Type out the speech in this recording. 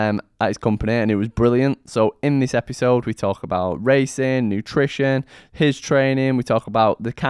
um, at his company and it was brilliant. So, in this episode, we talk about racing, nutrition, his training, we talk about the kind